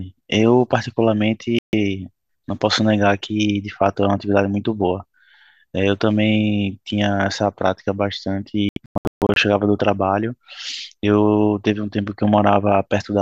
Eu, particularmente, não posso negar que, de fato, é uma atividade muito boa. Eh, Eu também tinha essa prática bastante quando eu chegava do trabalho. Eu teve um tempo que eu morava perto da